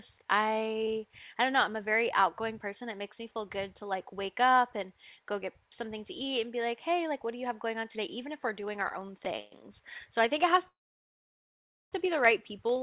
just I I don't know, I'm a very outgoing person. It makes me feel good to like wake up and go get something to eat and be like, hey, like, what do you have going on today? Even if we're doing our own things. So I think it has to be the right people. Like, if they were slobs or if